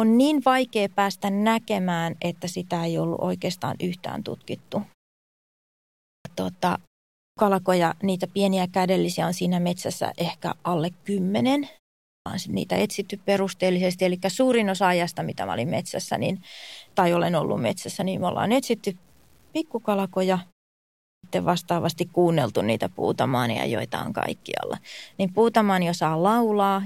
on niin vaikea päästä näkemään, että sitä ei ollut oikeastaan yhtään tutkittu. tota, pikkukalakoja, niitä pieniä kädellisiä on siinä metsässä ehkä alle kymmenen – ollaan niitä etsitty perusteellisesti. Eli suurin osa ajasta, mitä mä olin metsässä niin, tai olen ollut metsässä, niin me ollaan etsitty pikkukalakoja sitten vastaavasti kuunneltu niitä puutamaania, joita on kaikkialla. Niin puutamaani osaa laulaa